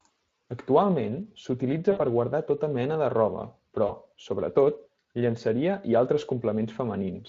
Actualment, s'utilitza per guardar tota mena de roba però, sobretot, llenceria i altres complements femenins.